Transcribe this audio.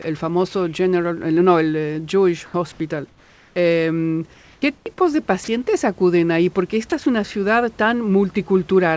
el, famoso General, no, el eh, Jewish Hospital. Eh, ¿Qué tipos de pacientes acuden ahí? Porque esta es una ciudad tan multicultural.